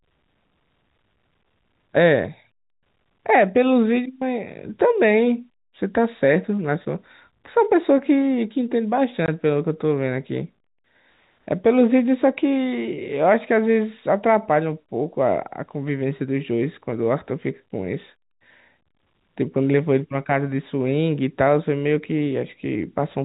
É, é, pelos vídeos mas também. Você tá certo, né? Sou, sou uma pessoa que, que entende bastante, pelo que eu tô vendo aqui. É pelos vídeos, só que eu acho que às vezes atrapalha um pouco a, a convivência dos dois quando o Arthur fica com isso. Tipo, quando levou ele pra uma casa de swing e tal, foi meio que, acho que passou um